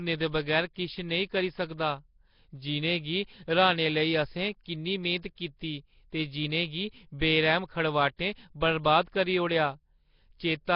दे बगैर किश नेईं कर सकदा जिʼनें गी राह्‌ने लेई असें किन्नी मेह्‌नत कीती ते जिʼनें गी बेरैह्‌म खड़बाटें बर्बाद करी ओड़ेआ। चेता